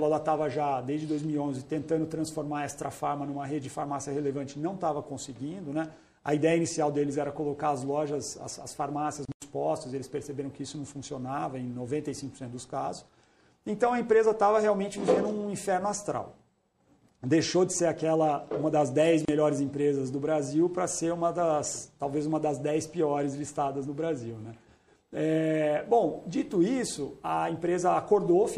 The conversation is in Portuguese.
ela estava já desde 2011 tentando transformar a Extra Farma numa rede de farmácia relevante, não estava conseguindo, né? A ideia inicial deles era colocar as lojas, as, as farmácias nos postos, eles perceberam que isso não funcionava em 95% dos casos. Então a empresa estava realmente vivendo um inferno astral. Deixou de ser aquela uma das 10 melhores empresas do Brasil para ser uma das, talvez uma das 10 piores listadas no Brasil, né? É, bom, dito isso, a empresa acordou